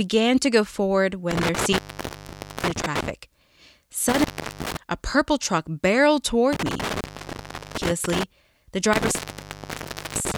began to go forward when traffic. Suddenly, a purple truck barreled toward the driver